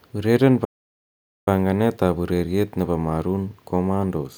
ureren panganet ab ureryet nebo maroon commandos